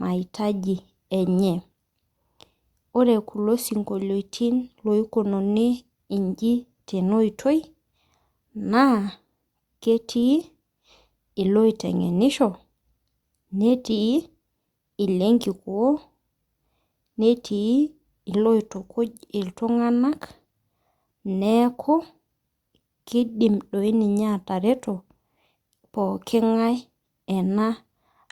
naitaji enye lre kulo sinkoliotin oikunari nji na ketii iloitengenisho netii lenkikoo netii loituku ltunganak neaku kidim atareto pooki ngae enaranyare.